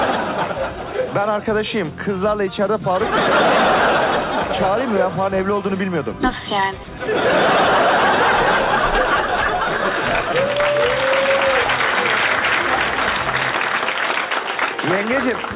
ben arkadaşıyım. Kızlarla içeride Faruk. Çağırayım mı ya? Faruk'un evli olduğunu bilmiyordum. Nasıl yani? Yengeciğim